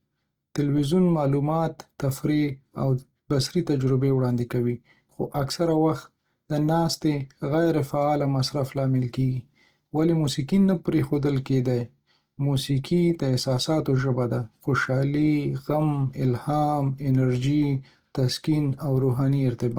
تلویزیون معلومات، تفریح او بصري تجربې وړاندې کوي، خو اکثر وخت د ناستې او غېر فعاله مصرف لامل کېږي. ولې موسیقي نه‌شي پرېښودل کېدای؟ موسیقي د احساساتو ژبه ده, خوشالي، غم، الهام، انرژي، تسکین، روحاني ارتباط.